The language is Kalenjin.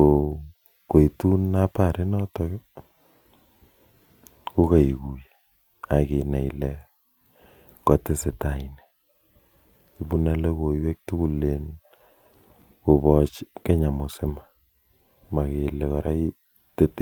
koitun habarii notok koitchiin